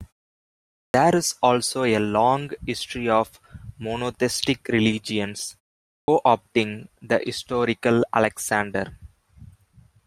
There is also a long history of monotheistic religions co-opting the historical Alexander.